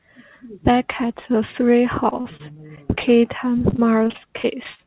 Back at the treehouse, Kate and Mars kiss.